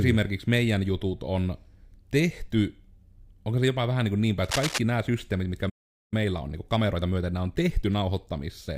esimerkiksi meidän jutut on tehty onko se jopa vähän niin, kuin niin päin, että kaikki nämä systeemit, mitkä meillä on, niin kuin kameroita myöten, nämä on tehty nauhoittamiseen,